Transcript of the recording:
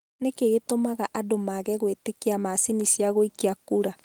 Nĩ kĩĩ gĩtũmaga andũ maage gwĩtĩkia macini cia gũikia kura?